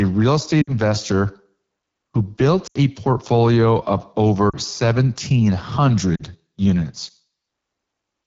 real estate investor who built a portfolio of over 1,700 units.